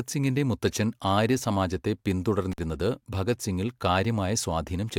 സിംഗിന്റെ മുത്തച്ഛൻ ആര്യസമാജത്തെ പിന്തുടർന്നിരുന്നത് ഭഗത് സിങ്ങിൽ കാര്യമായ സ്വാധീനം